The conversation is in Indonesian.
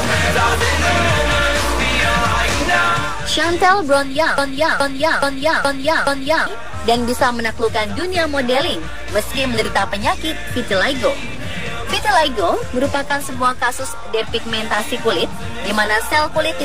Chantel Brown Young dan bisa menaklukkan dunia modeling meski menderita penyakit vitiligo. Vitiligo merupakan sebuah kasus depigmentasi kulit di mana sel kulit